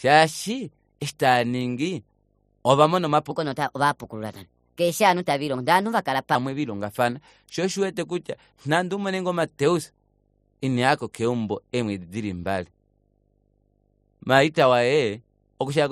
shaashi eshi taaningi ovamona omapuko novaa pukulula kaveshi ovanhu tavelilongo ndee ovanhu vakala pamwe viilongafana shoo osho uwete kutya nande umone ngoo mateus ineyako keumbo eemwedi dili mbali martha waye okushi ashike